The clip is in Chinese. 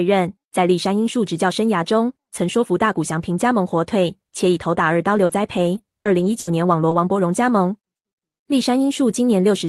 任。在立山英树执教生涯中，曾说服大谷翔平加盟火腿，且以头打二刀流栽培。二零一九年网罗王伯荣加盟。立山英树今年六十